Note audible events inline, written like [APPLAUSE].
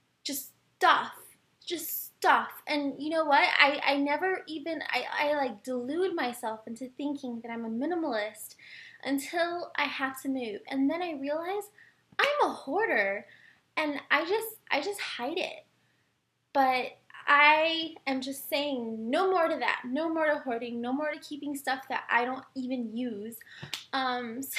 just stuff, just off. And you know what? I, I never even, I, I like delude myself into thinking that I'm a minimalist until I have to move. And then I realize I'm a hoarder and I just, I just hide it. But I am just saying no more to that, no more to hoarding, no more to keeping stuff that I don't even use. Um, [LAUGHS]